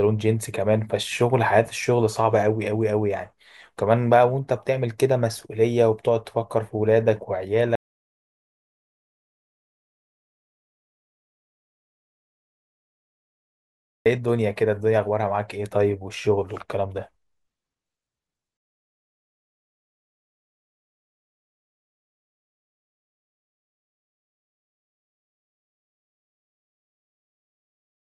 جينز كمان فالشغل حياه الشغل صعبه قوي قوي قوي يعني كمان بقى وانت بتعمل كده مسؤوليه وبتقعد تفكر في ولادك وعيالك ايه الدنيا كده الدنيا اخبارها معاك ايه طيب والشغل والكلام ده